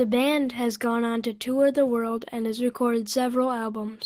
The band has gone on to tour the world and has recorded several albums.